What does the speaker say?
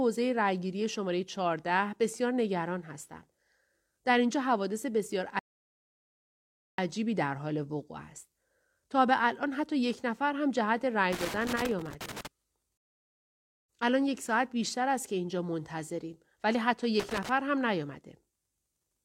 حوزه رأیگیری شماره 14 بسیار نگران هستم. در اینجا حوادث بسیار عجیبی در حال وقوع است. تا به الان حتی یک نفر هم جهت رأی دادن نیامده. الان یک ساعت بیشتر است که اینجا منتظریم ولی حتی یک نفر هم نیامده.